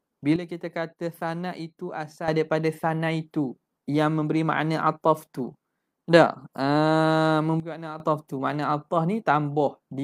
Bila kita kata sana itu asal daripada sana itu yang memberi makna ataf tu. Dah. Uh, memberi makna ataf tu. Makna ataf ni tambah.